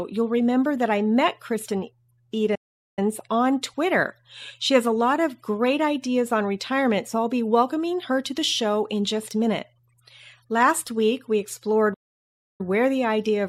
you'll remember that I met Kristen Edens on Twitter. She has a lot of great ideas on retirement, so I'll be welcoming her to the show in just a minute. Last week, we explored where the idea of